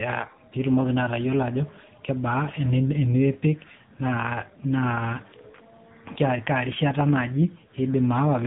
kitumoki naa atayiolo ajo kebaa enipik naa kaa rishata naaji idim aawa pee